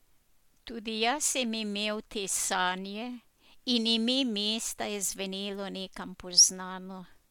Tudi jaz sem imel te sanje, in ime mesta je zvenelo nekam poznano.